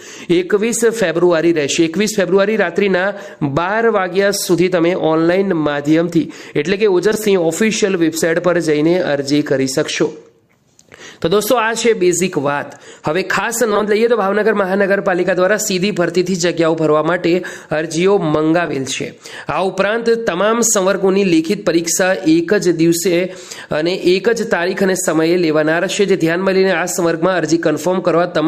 એકવીસ ફેબ્રુઆરી રહેશે એકવીસ ફેબ્રુઆરી રાત્રિના બાર વાગ્યા સુધી તમે ઓનલાઈન માધ્યમથી એટલે કે ઓજસની ઓફિશિયલ વેબસાઇટ પર જઈને અરજી કરી શકશો તો દોસ્તો આ છે બેઝિક વાત હવે ખાસ નોંધ લઈએ તો ભાવનગર મહાનગરપાલિકા દ્વારા સીધી ભરતીથી જગ્યાઓ ભરવા માટે અરજીઓ મંગાવેલ છે આ ઉપરાંત તમામ સંવર્ગોની લેખિત પરીક્ષા એક જ દિવસે અને એક જ તારીખ અને સમયે લેવાનાર છે જે ધ્યાનમાં લઈને આ સંવર્ગમાં અરજી કન્ફર્મ કરવા